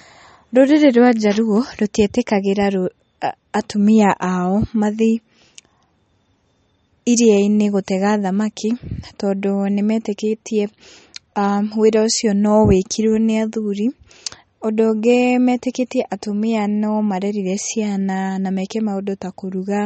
Rũrĩrĩ rwa Jaluo rũtietĩkagĩra rũ atumia ao mathiĩ iria-inĩ gũtega thamaki, tondũ nĩ metĩkĩtie , ah wĩra ũcio no wĩkirwo nĩ athuri. ũndũ ũngĩ metĩkĩtie atĩ atumia no marerire ciana an meke maũndũ ta kũruga,